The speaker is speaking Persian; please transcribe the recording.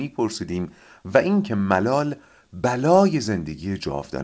میپرسیدیم و اینکه ملال بلای زندگی جاودانه